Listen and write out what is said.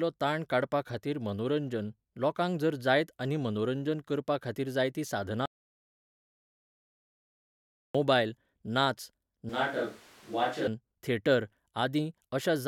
ताण काडपाखातीर मनोरंजन, लोकांक जर जायत आनी मनोरंजन करपाखातीर जायतीं साधनां मोबायल, नाच, नाटक, वाचन, थेटर आदीं, अश्या